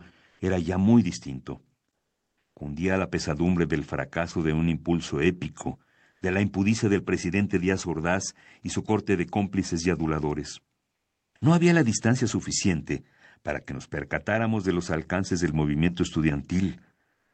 era ya muy distinto. Cundía la pesadumbre del fracaso de un impulso épico, de la impudicia del presidente Díaz Ordaz y su corte de cómplices y aduladores. No había la distancia suficiente para que nos percatáramos de los alcances del movimiento estudiantil,